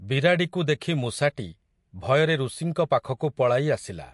ବିରାଡ଼ିକୁ ଦେଖି ମୂଷାଟି, ଭୟରେ ଋଷିଙ୍କ ପାଖକୁ ପଳାଇ ଆସିଲା ।